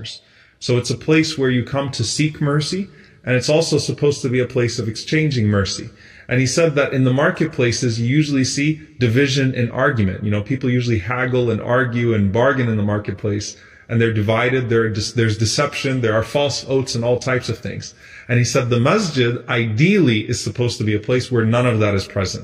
So it's a place where you come to seek mercy and it's also supposed to be a place of exchanging mercy. And he said that in the marketplaces, you usually see division and argument. You know, people usually haggle and argue and bargain in the marketplace and they're divided. there's deception. There are false oaths and all types of things. And he said the masjid ideally is supposed to be a place where none of that is present,